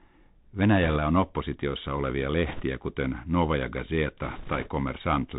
Venäjällä on oppositiossa olevia lehtiä, kuten Novaja Gazeta tai Kommersant-lehti.